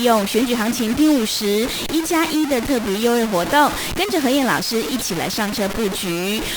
用选举行情拼五十一加一的特别优惠活动，跟着何燕老师一起来上车布局。